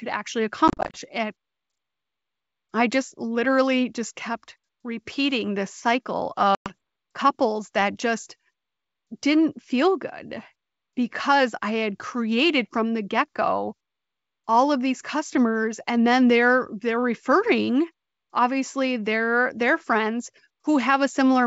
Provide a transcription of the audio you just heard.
could actually accomplish. And I just literally just kept repeating this cycle of couples that just didn't feel good because I had created from the get go all of these customers, and then they're they're referring obviously their their friends who have a similar